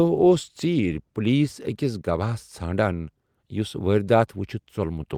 دوہ اوس ژیرِ پوٗلیس اكِس گوایہس ژھانڈان ، یُس وٲرِداتھ وُچھِتھ ژولمُت